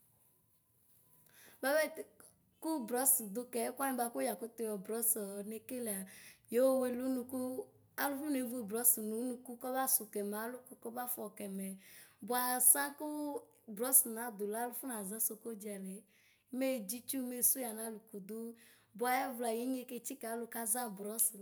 Bapɛ ku brɔss dukɛ ɛkuani baku ya kutu yɔ brɔss ɔɔ nekle a, yoo welunuku, alufunevu brɔss nunuku kɔnasu kɛmɛ naluku kɔbaƒɔkɛ mɛ. Buaa da kuu brɔss nadula aƒɔnaʒa sokoɖia lɛ medzitsu mesu yana luku du, buaɛvla inyɛ ketsikɔ alu koʒa brɔss